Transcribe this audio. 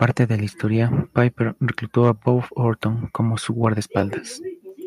parte de la historia, Piper reclutó a Bob Orton como su guardaespaldas.